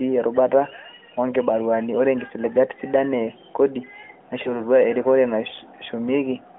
otii erubata onkibaruani, ore ngisiligat sidan e kodi naishorutua erikore naashumiaki